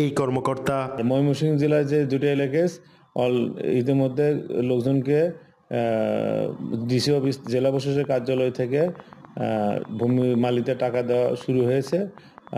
এই কর্মকর্তা ময়মনসিংহ জেলার যে দুটি এলাকায় অল ইতিমধ্যে লোকজনকে ডিসি অফিস জেলা প্রশাসকের কার্যালয় থেকে ভূমি মালিতে টাকা দেওয়া শুরু হয়েছে